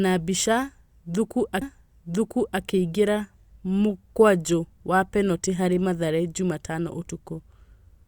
na mbica, Thuku akĩingĩria mũkwanjũ wa penatĩ harĩ Mathare Jumatano ũtukũ.